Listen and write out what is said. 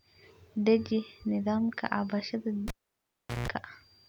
Deji nidaamka cabashada